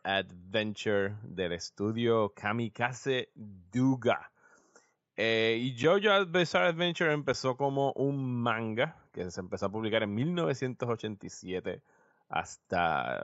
Adventure del estudio Kamikaze Duga. Eh, y JoJo's Bizarre Adventure empezó como un manga que se empezó a publicar en 1987 hasta